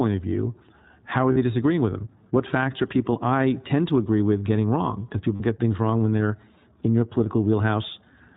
point of view, how are they disagreeing with them? What facts are people I tend to agree with getting wrong? Because people get things wrong when they're in your political wheelhouse